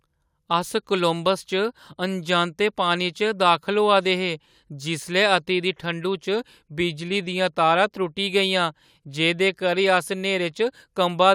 अस कोलंबस च अनजांते पानी च दाखल होआ दे हे जिसलै अति दी ठंडु च बिजली दियां तारां त्रुट्टी गेइयां, जेह्दे करी अस न्हेरे च कंबा